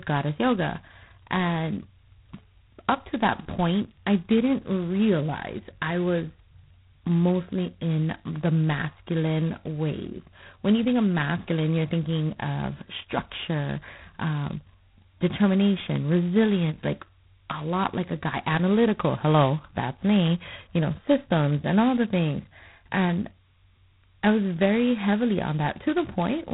goddess yoga. And up to that point, I didn't realize I was mostly in the masculine ways. When you think of masculine, you're thinking of structure, um, determination, resilience, like a lot like a guy, analytical. Hello, that's me, you know, systems and all the things. And I was very heavily on that to the point